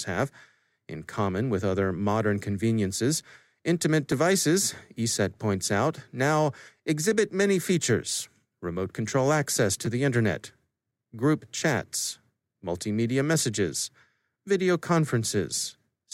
have. In common with other modern conveniences, intimate devices, ESET points out, now exhibit many features remote control access to the internet, group chats, multimedia messages, video conferences,